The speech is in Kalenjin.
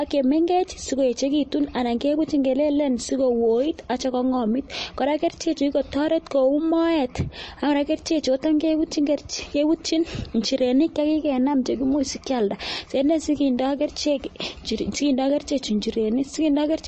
lagok chemengech asikoechegitun anan kebutyi kelelen sikooit ak kityo kong'omit. Kora kericheju kogikotoret koun moet ak kora kericheju kotam kebutyin njirenik che kikenam chekimoe sikyalda. Ene sigindo kericheju njirrenik, sigindo